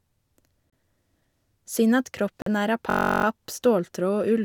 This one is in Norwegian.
Synd at kroppen er av papp, ståltråd og ull.